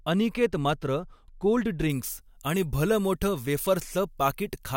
अनिकेत मात्र कोल्डड्रिंक्स आणि भलमोठं वेफर्सच पाकीट